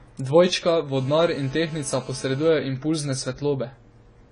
Dvojčka, Vodnar in Tehtnica posredujejo impulze svetlobe.